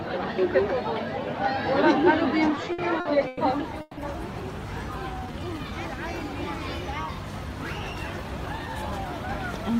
And